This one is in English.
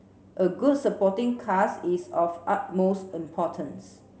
a good supporting cast is of utmost importance